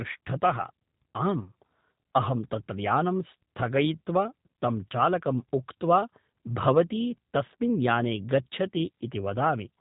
पृष्टत:, आम् अहं तत्र यानं स्थगयित्वा तं चालकम् उक्त्वा भवती तस्मिन् याने गच्छति इति वदामि